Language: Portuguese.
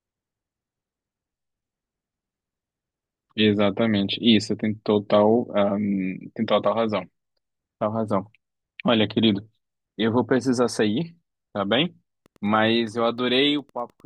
Exatamente. Isso, tem total, ahm, tem total razão. Total razão. Olha, querido, eu vou precisar sair, tá bem? Mas eu adorei o papo